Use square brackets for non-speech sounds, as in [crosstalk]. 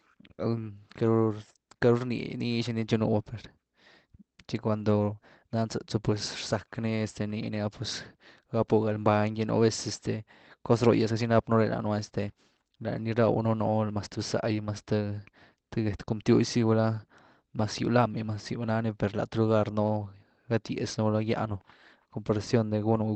[hesitation] queity-queity ruu rny niz dy ni tchinuu per tchi cuando nan tzëtzu pues rzack ni, nii ni ah pues gapu galbany gy nú vez cos ró’hgyas ni nap npu danëenu este la ni rdaw nu nú mas th bzá’i mas th get cun btiux zy guá mas gýw lami mas gýw nani per la lugar nú gatiaznu, gulá gýaan un a comparación de nuu